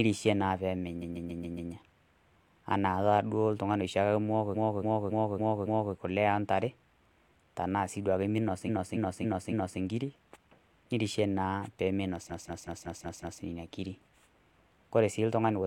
nirishie naa pee menya, anaa taa duo oltung'ani oshiake lemeok kule oo ntare, tanaa sii duo ake minos inkiri, nirishie naa pee meinos nena kiri. Kore naa